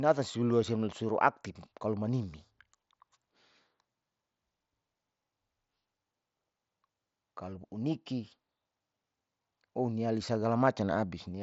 binatan siloa siam siro aktip kalo manili kalo uniki oh niali sagal macam abis,